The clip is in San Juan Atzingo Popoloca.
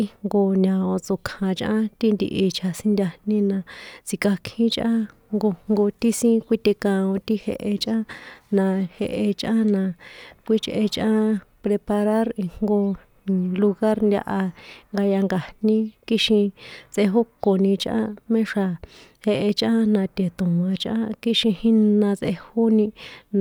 ijnko ñao̱ tsokjan chꞌán ti ntihi chjasintajni na tsikakjín chꞌán nkojnko ti sin kuítekaon ti jehe chꞌán, na, jehe chꞌán na, kuíchꞌe chꞌán preparar ijnko lugar ntaha nkayanka̱jní kixin tsꞌejókoni chꞌán, méxra̱ jehe chꞌán na tetoa̱n chꞌán kixin jína tsꞌejóni,